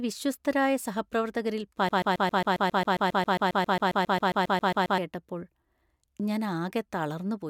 വിശ്വസ്തരായ സഹപ്രവർത്തകരിൽ പലരും കേട്ടപ്പോൾ ഞാൻ ആകെ തളർന്നുപോയി.